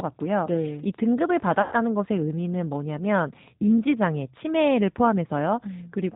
같고요. 네. 이 등급을 받았다는 것의 의미는 뭐냐면 인지장애, 치매를 포함해서요. 음. 그리고